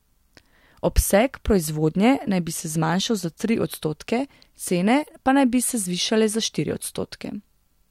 Obseg proizvodnje naj bi se zmanjšal za tri odstotke, cene pa naj bi se zvišale za štiri odstotke.